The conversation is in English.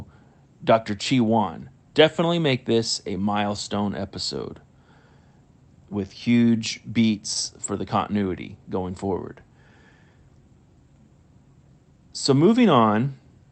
Dr. Chi Wan. Definitely make this a milestone episode with huge beats for the continuity going forward. So, moving on,